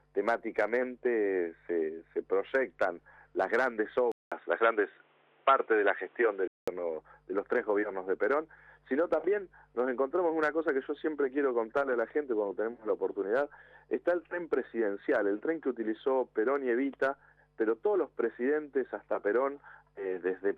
temáticamente se, proyectan las grandes obras, las grandes partes de la gestión del gobierno, de los tres gobiernos de Perón, sino también nos encontramos una cosa que yo siempre quiero contarle a la gente cuando tenemos la oportunidad, está el tren presidencial, el tren que utilizó Perón y Evita, pero todos los presidentes hasta Perón eh, desde